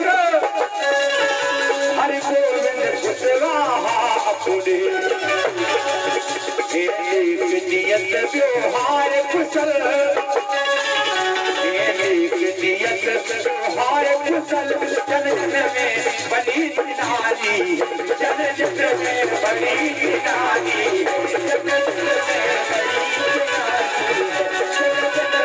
हरगोविंद कुशवाहा पुरी फसल व्यौहार फुसल चने बनी नाली चने बनी नाली